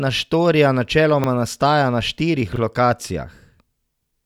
štorija načeloma nastaja na štirih lokacijah.